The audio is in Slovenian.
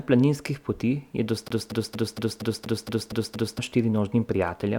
planinskih poti je dostopna štirinožnim prijateljem,